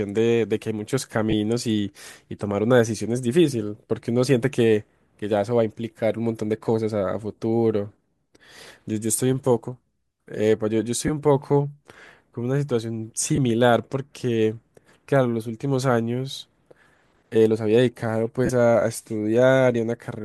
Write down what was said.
de, de que hay muchos caminos y, y tomar una decisión es difícil, porque uno siente que, que ya eso va a implicar un montón de cosas a a futuro. Yo, yo estoy un poco, eh, pues yo, yo estoy un poco con una situación similar porque, claro, los últimos años eh, los había dedicado pues a, a estudiar y a una carrera